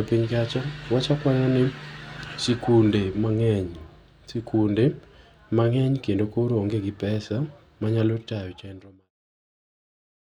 piny kacha wachak waneno ni sikunde mangeny ,sikunde mangeny kendo koro onge gi pesa manyalo tayo chenro margi mondo odhi mbele makare.